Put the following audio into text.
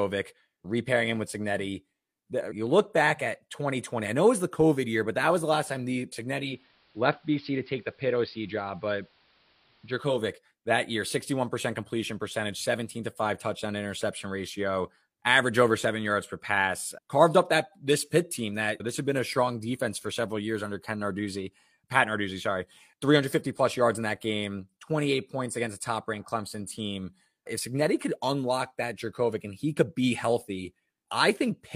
Jurkovic, repairing him with Cignetti. You look back at 2020. I know it was the COVID year, but that was the last time the Cignetti left BC to take the Pitt OC job. But Jurkovic that year, 61% completion percentage, 17 to 5 touchdown interception ratio, average over seven yards per pass. Carved up that this Pitt team that this had been a strong defense for several years under Ken Narduzzi. Pat Narduzzi, sorry, 350 plus yards in that game, 28 points against a top ranked Clemson team. If Cignetti could unlock that Jurkovic and he could be healthy, I think